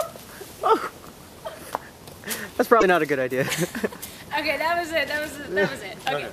oh. That's probably not a good idea. okay, that was it. That was it. That was it. Okay.